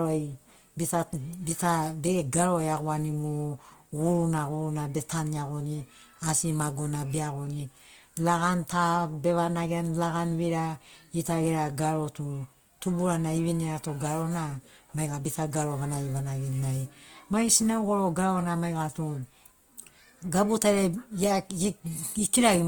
ai bita bita be garoiagoni mu guruna guruna betanu iagoni asi magona beagoni lagani ta bevanagiani lagani vira gita gera garo tu tuburana evinirato garona maiga bita garo vanagivanagini nai mai sinaugoro garona maiga tu gabu tariai ekiragi